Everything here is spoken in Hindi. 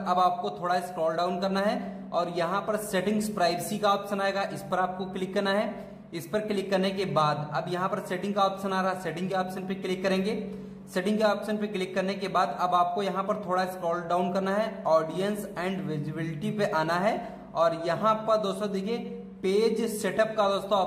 अब आपको थोड़ा स्क्रॉल डाउन करना है और यहाँ पर सेटिंग्स प्राइवेसी का ऑप्शन आएगा इस पर आपको क्लिक करना है इस पर क्लिक करने के बाद अब यहाँ पर सेटिंग का ऑप्शन आ रहा है सेटिंग के ऑप्शन पे क्लिक करेंगे सेटिंग के ऑप्शन पे क्लिक करने के बाद अब आपको यहाँ पर थोड़ा स्क्रॉल डाउन करना है ऑडियंस एंड विजिबिलिटी पे आना है और यहाँ पर दोस्तों देखिए पेज सेटअप का दोस्तों